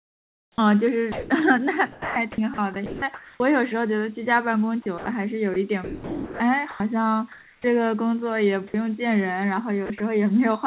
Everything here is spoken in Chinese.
哦，就是 那那还挺好的，因为我有时候觉得居家办公久了还是有一点孤独的。哎，好像这个工作也不用见人，然后有时候也没有